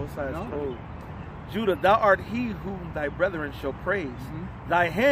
Both sides you know? Judah, thou art he whom thy brethren shall praise. Mm -hmm. Thy